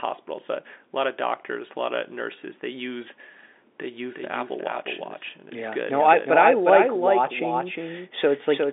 hospitals a lot of doctors a lot of nurses they use they use the apple watch and it's, it's yeah. good no i but i like watching so it's like